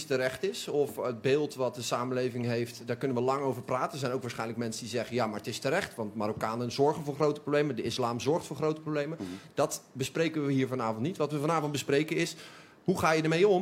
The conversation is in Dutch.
terecht is. Of het beeld wat de samenleving heeft, daar kunnen we lang over praten. Er zijn ook waarschijnlijk mensen die zeggen, ja, maar het is terecht. Want Marokkanen zorgen voor grote problemen. De islam zorgt voor grote problemen. Mhm. Dat bespreken we hier vanavond niet. Wat we vanavond bespreken is, hoe ga je ermee om